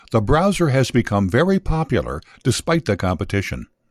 the browser has become very popular despite the competition.